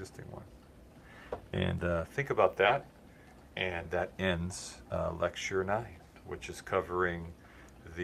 existing one. And uh, think about that. And that ends uh, lecture nine, which is covering